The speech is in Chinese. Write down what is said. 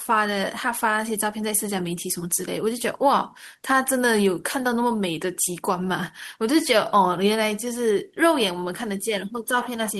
发的，他发那些照片在社交媒体什么之类，我就觉得哇，他真的有看到那么美的极光嘛？我就觉得哦，原来就是肉眼我们看得见，然后照片那些